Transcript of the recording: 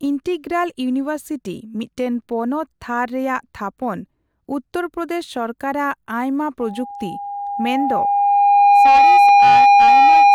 Integral university, ᱢᱤᱫᱴᱟᱝ ᱯᱚᱱᱚᱛᱼᱛᱷᱟᱨ ᱨᱮᱭᱟᱜ ᱛᱷᱟᱯᱚᱱ, ᱩᱛᱛᱚᱨᱯᱨᱚᱫᱮᱥ ᱥᱚᱨᱠᱟᱨᱟᱜ ᱟᱭᱢᱟ ᱯᱨᱚᱡᱩᱛᱤ, ᱢᱮᱱᱫᱚ ᱥᱟᱬᱮᱥ ᱟᱨ ᱟᱭᱢᱟ